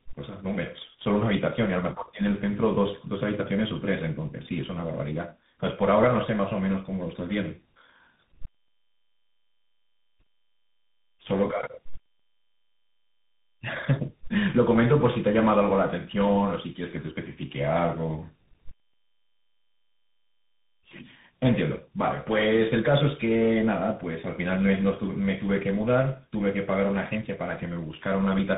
pues haz números. Solo una habitación y a lo mejor tiene el centro dos, dos habitaciones o tres, entonces sí, es una barbaridad. Entonces, por ahora no sé más o menos cómo lo estás viendo. Solo que lo comento por si te ha llamado algo la atención o si quieres que te especifique algo. Entiendo. Vale, pues el caso es que nada, pues al final me, nos tu- me tuve que mudar, tuve que pagar una agencia para que me buscara una